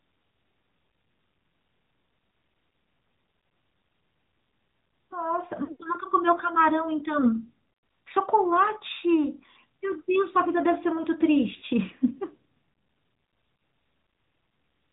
Nossa, você nunca comeu camarão, então? Chocolate! Meu Deus, sua vida deve ser muito triste.